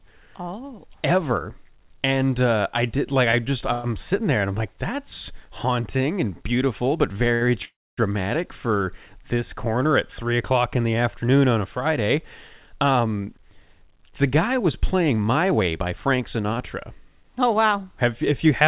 Oh. Ever and uh, I did like I just I'm sitting there and I'm like that's haunting and beautiful but very dramatic for this corner at three o'clock in the afternoon on a Friday. Um, the guy was playing "My Way" by Frank Sinatra. Oh wow! Have if you